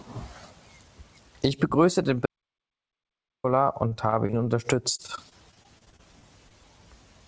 Ich begrüße den Takkula und habe ihn unterstützt.